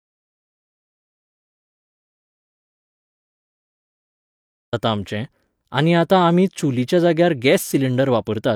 जाता आमचें, आनी आतां आमी चुलीच्या जाग्यार गॅस सिलिंडर वापरतात,